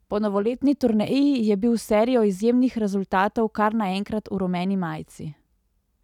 Po novoletni turneji je bil s serijo izjemnih rezultatov kar naenkrat v rumeni majici.